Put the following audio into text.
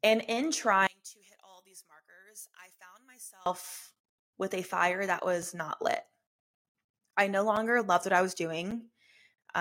And in trying to hit all these markers, I found myself with a fire that was not lit. I no longer loved what I was doing.